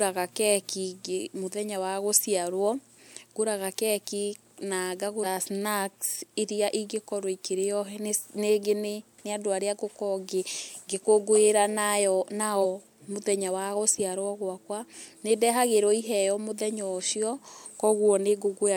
ngũraga keki mũthenya wa gũciarwo. Nĩ ngũraga keki na ngagũra snacks irĩa ingĩkorwo ikĩrio rĩngi nĩ andũ arĩa ngũkorwo ngĩkũngũira nayo, nao mũthenya wa gũciarwo gwakwa. Nĩ ndehagĩrwo iheo mũthenya ũcio, koguo nĩ ngũngũyagĩra